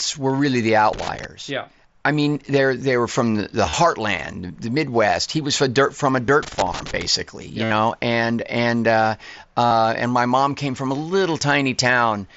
were really the outliers. Yeah. I mean, they they were from the, heartland, the Midwest. He was from, dirt, from a dirt farm, basically, you yeah. know. And and uh, uh, and my mom came from a little tiny town,